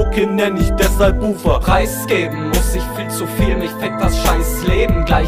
Mucke nenn ich deshalb Ufer. Preisgeben muss ich viel zu viel, mich fängt das Scheiß scheiß Leben. Gleich